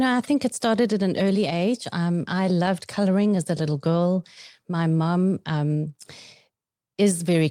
know, I think it started at an early age. Um, I loved coloring as a little girl. My mum um, is very